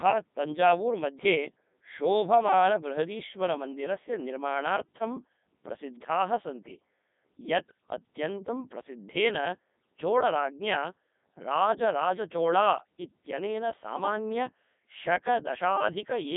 तञ्जावूर् मध्ये शोभमानबृहदीश्वरमन्दिरस्य निर्माणार्थं प्रसिद्धाः सन्ति, यत् अत्यन्तं प्रसिद्धेन चोळराज्ञा राजराजचोळा इत्यनेन सामान्य शक